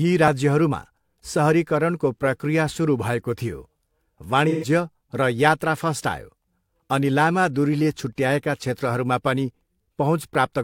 यी राज्यहरूमा सहरीकरणको प्रक्रिया सुरु भएको थियो, वाणिज्य र यात्रा फस्टायो अनि लामा दुरीले छुट्याएका क्षेत्रहरूमा पनि पहुँचप्राप्त